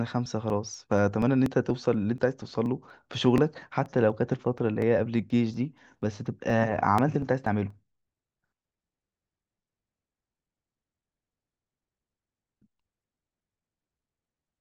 خمسه خلاص فاتمنى ان انت توصل اللي انت عايز توصل له في شغلك حتى لو كانت الفتره اللي هي قبل الجيش دي بس تبقى عملت اللي انت عايز تعمله